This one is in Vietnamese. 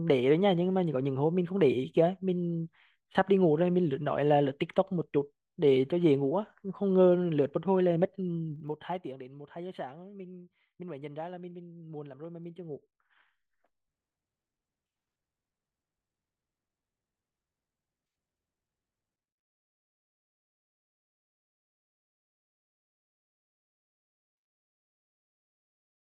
để đấy nha nhưng mà có những hôm mình không để ý kìa mình sắp đi ngủ rồi mình lướt nói là lướt TikTok một chút để cho dễ ngủ á không ngờ lướt một hồi là mất một hai tiếng đến một hai giờ sáng mình mình phải nhận ra là mình mình muộn lắm rồi mà mình chưa ngủ